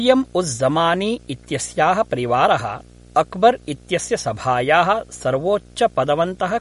उज़् ज़मानी इत्यस्याः परिवारः, अकबर् इत्यस्य सभायाः सर्वोच्चपदवन्तः